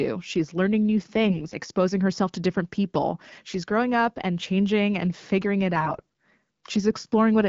do. She's learning new things, exposing herself to different people. She's growing up and changing and figuring it out. She's exploring what